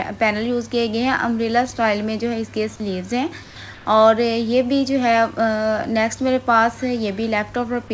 panel use किए गए हैं अम्ब्रेला स्टाइल में जो है इसके स्लीव्स हैं और ये भी जो है नेक्स्ट मेरे पास ये भी लैपटॉप और